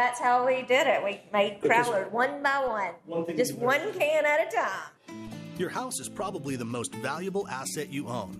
that's how we did it. We made crowler one by one, one just one can at a time. Your house is probably the most valuable asset you own.